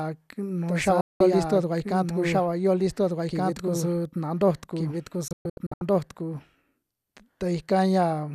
ta saa ya nu xiva yoo listo tukua ika tuku viki tuku su tana ntojo tuku, ta ika yaa